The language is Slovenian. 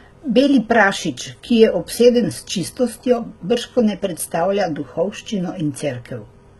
Beli prašič, ki je obseden s čistostjo, bržkone predstavlja duhovščino in Cerkev.